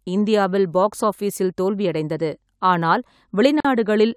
இந்தியாவில் பாக்ஸ் ஆஃபிஸில் தோல்வியடைந்தது, ஆனால் வெளிநாடுகளில்